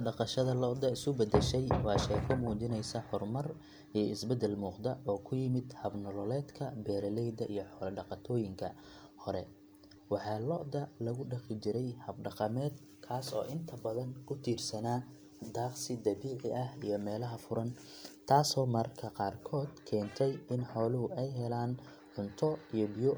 dhaqashada lo'da isu beddeshay waa sheeko muujinaysa horumar iyo isbeddel muuqda oo ku yimid hab nololeedka beeraleyda iyo xoolo dhaqatooyinka hore waxaa lo'da lagu dhaqi jiray hab dhaqameed kaas oo inta badan ku tiirsanaa daaqsi dabiici ah iyo meelaha furan taasoo mararka qaarkood keentay in xooluhu ay helaan cunto iyo biyo